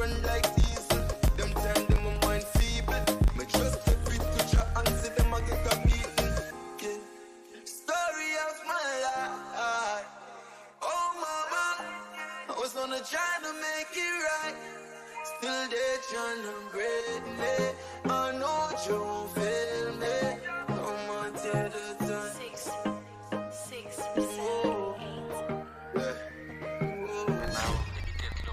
of my life. Oh, mama, I was gonna try to make it right. Still, they trying to break me. I know you won't fail me. Come on, tell the